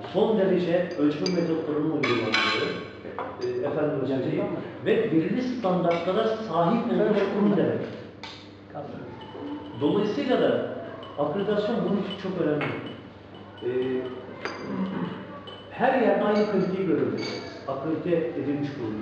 son derece ölçüm metotlarını uygulandığı e, ee, efendim söyleyeyim, ve belirli standartlara sahip olmuş kurum demek. Dolayısıyla da akreditasyon bunun için çok önemli. E, her yerde aynı kaliteyi görebilirsiniz. Akredite edilmiş kurumlar.